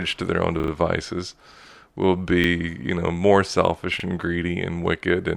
to their own devices will be you know more selfish and greedy and wicked